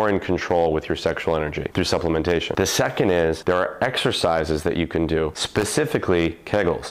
in control with your sexual energy through supplementation. The second is there are exercises that you can do, specifically Kegels.